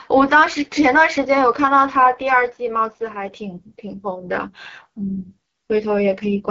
我当时前段时间有看到他第二季，貌似还挺挺红的，嗯，回头也可以